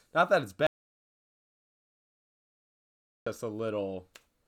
Not that it's bad, just a little.